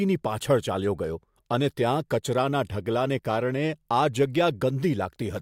પાછળ ચાલ્યો ગયો અને ત્યાં કચરાના ઢગલાને કારણે આ જગ્યા ગંદી લાગતી